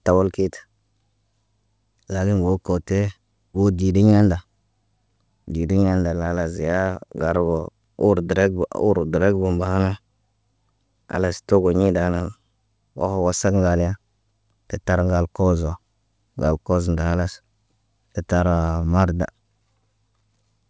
tawal kiit. Lal ŋgoo kote, buu ɟidi neenda. ɟidi ɲel nda lala ziya, ŋgar boo. Ur direk ba, ur direk ba mbahane. Khalas togo ɲi daanan, wah wosak ŋgal ya. Kə tar ŋgal koozo, ŋgal koozo nda khalas, kə tara marda.